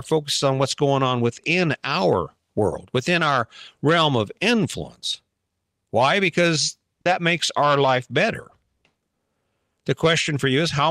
focus is on what's going on within our world, within our realm of influence. Why? Because that makes our life better. The question for you is how